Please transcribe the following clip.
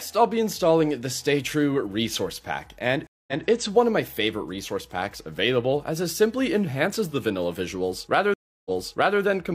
I'll be installing the Stay True resource pack, and it's one of my favorite resource packs available as it simply enhances the vanilla visuals. Rather than